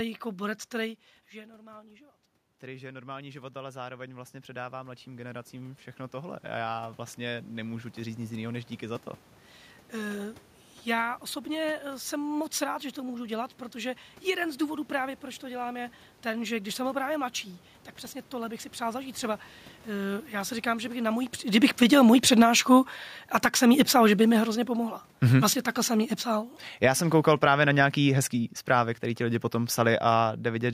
eh, jako borec, který žije normální život který žije normální život, ale zároveň vlastně předává mladším generacím všechno tohle. A já vlastně nemůžu ti říct nic jiného než díky za to. Uh já osobně eh, jsem moc rád, že to můžu dělat, protože jeden z důvodů právě, proč to dělám, je ten, že když jsem byl právě mladší, tak přesně tohle bych si přál zažít. Třeba eh, já si říkám, že bych na můj, kdybych viděl moji přednášku, a tak jsem jí i psal, že by mi hrozně pomohla. Mm-hmm. Vlastně takhle jsem jí i psal. Já jsem koukal právě na nějaký hezký zprávy, které ti lidi potom psali a jde vidět,